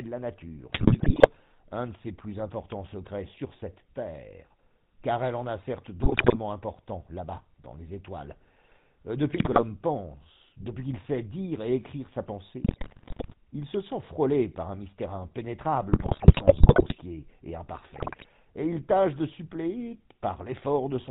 de la nature, je veux dire un de ses plus importants secrets sur cette Terre, car elle en a certes d'autrement importants là-bas, dans les étoiles. Euh, depuis que l'homme pense, depuis qu'il sait dire et écrire sa pensée, il se sent frôlé par un mystère impénétrable pour ses sens grossiers et imparfaits, et il tâche de suppléer, par l'effort de son